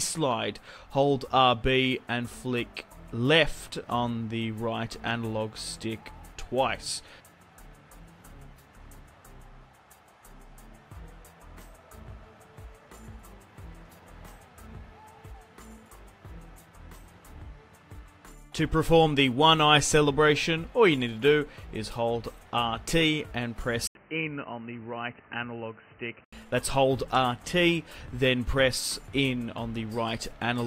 slide. Hold RB and flick left on the right analog stick twice. To perform the one eye celebration, all you need to do is hold RT and press in on the right analog stick. That's hold RT, then press in on the right